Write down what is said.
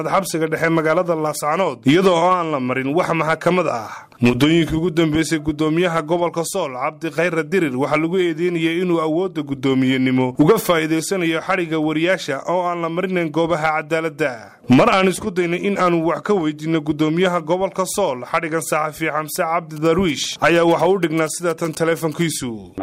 xabsiga dhexe magaalada laascanood iyadoo oo aan la marin wax maxakamad ah muddooyinkii ugu dambeysay guddoomiyaha gobolka sool cabdi khayra dirir waxaa lagu eedeynayay inuu awoodda guddoomiyenimo uga faa'iidaysanayo xadhigga wariyaasha oo aan la marinayn goobaha cadaaladda mar aan isku daynay in aanu wax ka weydiinno guddoomiyaha gobolka sool xadhiggan saxafi xamse cabdi darwiish ayaa waxa u dhignaa sida tan taleefankiisu